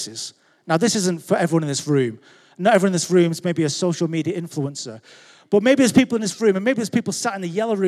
Now, this isn't for everyone in this room. Not everyone in this room is maybe a social media influencer. But maybe there's people in this room, and maybe there's people sat in the yellow room